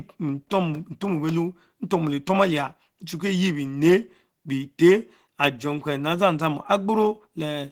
ntumo belu intromuletuom eliah ntchukie eye bie neh, bieten, ajenkuen. Le adzandjamu, agboro le